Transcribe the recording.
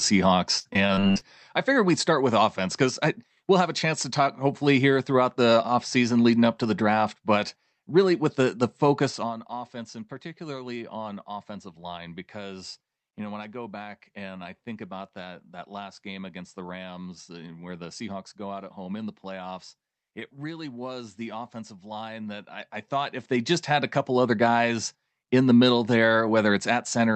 Seahawks. And I figured we'd start with offense because I we'll have a chance to talk hopefully here throughout the offseason leading up to the draft, but really with the the focus on offense and particularly on offensive line because you know when I go back and I think about that that last game against the Rams uh, where the Seahawks go out at home in the playoffs, it really was the offensive line that I, I thought if they just had a couple other guys in the middle there, whether it's at center